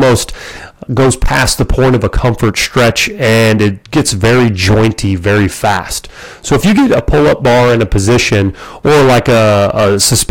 almost goes past the point of a comfort stretch and it gets very jointy very fast. So if you get a pull-up bar in a position or like a, a, suspension